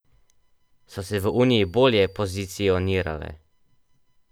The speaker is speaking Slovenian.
So se v uniji bolje pozicionirale?